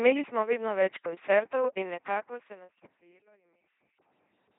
Imeli smo vedno več koncertov in nekako se nas je prijelo ime fešta bend.